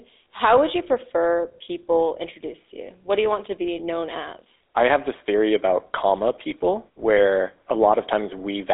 how would you prefer people introduce you? What do you want to be known as? I have this theory about comma people where a lot of times we